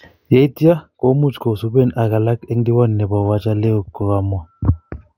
yeitya komuch kosupen ak alak eng diwani nepo waja-leo�, kogamwa